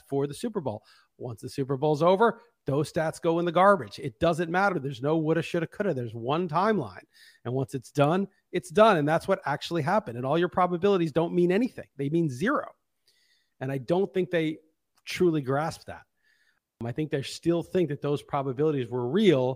for the Super Bowl. Once the Super Bowl's over, those stats go in the garbage. It doesn't matter. There's no woulda, shoulda, coulda. There's one timeline. And once it's done, it's done. And that's what actually happened. And all your probabilities don't mean anything, they mean zero. And I don't think they truly grasp that. I think they still think that those probabilities were real